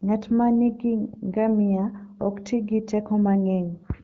Ng'at ma nigi ngamia ok ti gi teko mang'eny.